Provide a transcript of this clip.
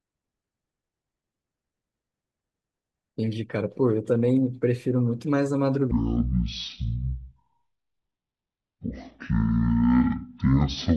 Entendi, cara. Pô, eu também prefiro muito mais a madrugada, assim, porque tem essa